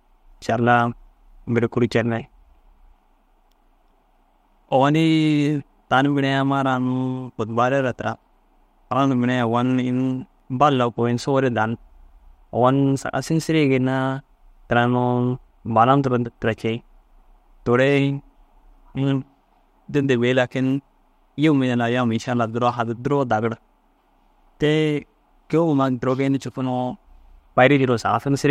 inša allah biri guru cenne. Ogonni tani mire amma ra nuu fût balera tira furãs mire ogun ini bal lau ini sowure dan, ogon sagasin siri ginna ini intira nuu balandor indig tira cii. Toore dedde bêi lakin yom minal ayam inša allah duro hadirdiroo dagir. Tee keyi huma duro geyindi cikuu nuŋoo paris duro sagasin siri